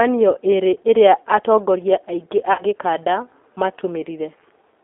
Micemanio iri iria atongoria aingi gikanda matumirire.